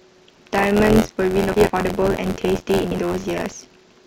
diamonds were really affordable and tasty in those years